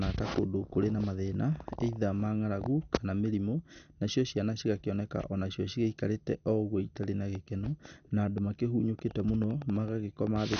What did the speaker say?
ta kũndũ kũrĩ na mathĩna either ma ng'aragu kana mĩrimũ. Nacĩo cĩana cĩgakĩoneka nacĩo cĩgĩĩkarete oo ogũo ĩtare na gĩkeno na andũ makĩhũnyũkite mũno magagĩkoma thĩ